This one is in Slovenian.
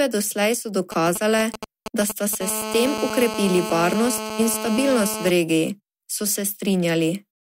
doslej so dokazale, da sta se s tem okrepili varnost in stabilnost v regiji, so se strinjali.